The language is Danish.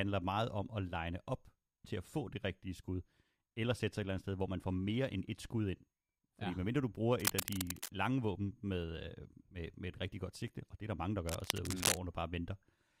handler meget om at line op til at få det rigtige skud, eller sætte sig et eller andet sted, hvor man får mere end et skud ind. Fordi ja. medmindre du bruger et af de lange våben med, øh, med, med et rigtig godt sigte, og det er der mange, der gør, og sidder ude i mm. skoven og bare venter,